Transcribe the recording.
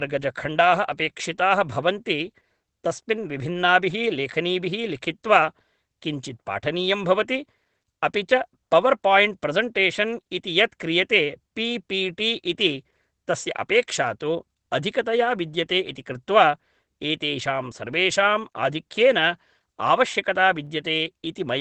कर्गजखण्डाः अपेक्षिताः भवन्ति तस्मिन् विभिन्नाभिः लेखनीभिः लिखित्वा किञ्चित् पाठनीयं भवति अपि च पवर् पायिण्ट् प्रसण्टेषन् इति यत् क्रियते पि पि टि इति तस्य अपेक्षा तु अधिकतया विद्यते इति कृत्वा एतेषां सर्वेषाम् आधिक्येन आवश्यकता विद्यते इति